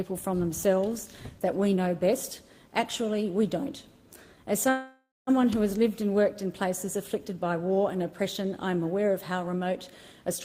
people from themselves, that we know best. Actually, we don't. As someone who has lived and worked in places afflicted by war and oppression, I am aware of how remote